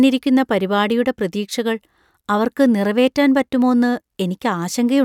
വരാനിരിക്കുന്ന പരിപാടിയുടെ പ്രതീക്ഷകൾ അവര്‍ക്ക് നിറവേറ്റാന്‍ പറ്റുമോന്ന് എനിക്ക് ആശങ്കയുണ്ട്.